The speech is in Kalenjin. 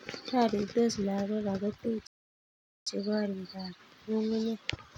Roritos lagok ako techei gorikab ngungunyek